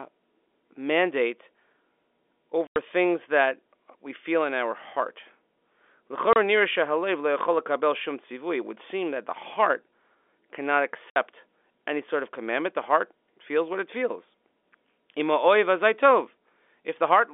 mandate over things that we feel in our heart? It would seem that the heart cannot accept any sort of commandment. The heart feels what it feels. If the heart